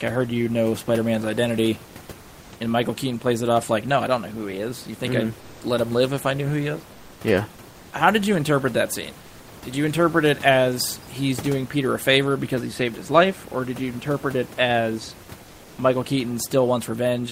I heard you know Spider-Man's identity and Michael Keaton plays it off like no I don't know who he is. You think mm-hmm. I'd let him live if I knew who he is? Yeah. How did you interpret that scene? Did you interpret it as he's doing Peter a favor because he saved his life or did you interpret it as Michael Keaton still wants revenge